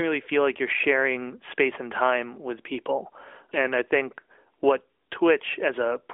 really feel like you're sharing space and time with people. And I think what Twitch as a